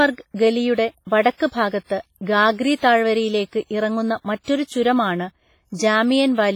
ഗലിയുടെ വടക്ക് ഭാഗത്ത് ഗാഗ്രി താഴ്‌വരയിലേക്ക് ഇറങ്ങുന്ന മറ്റൊരു ചുരമാണ് ജാമിയൻവാലി